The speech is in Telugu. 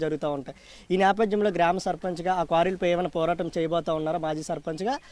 జరుగుతూ ఉంటాయి ఈ నేపథ్యంలో గ్రామ సర్పంచ్గా ఆ క్వారీలపై ఏమైనా పోరాటం చేయబోతూ ఉన్నారా మాజీ సర్పంచ్గా